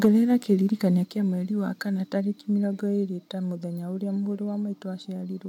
ongerera kĩririkania kĩa mweri wa kana tarĩki mĩrongo ĩĩrĩ ta mũthenya ũrĩa mũrũ wa maitũ aciarirwo